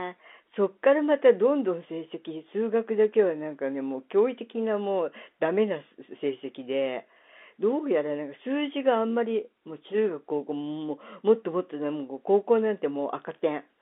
ー、そっからまたどんどん成績、数学だけはなんかね、もう驚異的なもうダメなす成績で、どうやらなんか数字があんまり、もう中学、高校も、もうもっともっとだ、もう高校なんてもう赤点。